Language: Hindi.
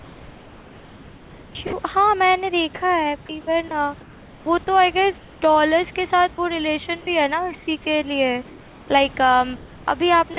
क्यों हाँ मैंने देखा है इवन वो तो आई गेस डॉलर्स के साथ वो रिलेशन भी है ना इसी के लिए लाइक um, अभी आपने